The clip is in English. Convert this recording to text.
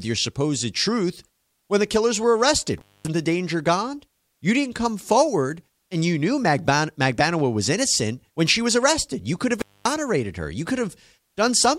your supposed truth when the killers were arrested. the danger gone? You didn't come forward and you knew Magban- Magbanua was innocent when she was arrested. You could have exonerated her. You could have done